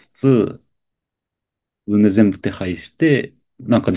つつ、自分で全部手配して、なんか自